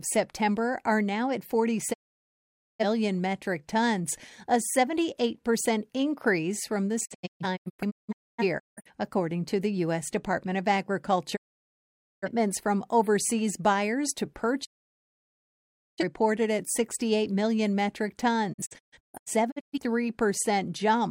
September are now at 47.3 million metric tons, a 78% increase from the same time frame last year, according to the U.S. Department of Agriculture. Commitments from overseas buyers to purchase reported at 68 million metric tons, a 73% jump